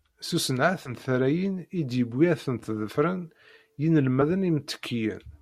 S usenɛet n tarrayin i d-yewwi ad tent-ḍefren yinelmaden imttekkiyen.